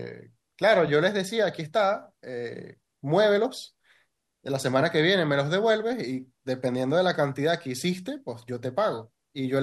claro, yo les decía, aquí está, eh, muévelos, la semana que viene me los devuelves y dependiendo de la cantidad que hiciste, pues yo te pago. Y yo